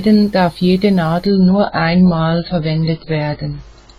darf jede Nadel nur einmal verwendet werden.